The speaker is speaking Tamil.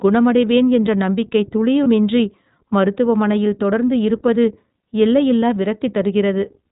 குணமடைவேன் என்ற நம்பிக்கை துளியுமின்றி மருத்துவமனையில் தொடர்ந்து இருப்பது எல்லையில்லா விரக்தி தருகிறது.